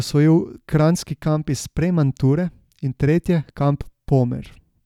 osvojil Kranjski kamp iz Premanture in tretje kamp Pomer.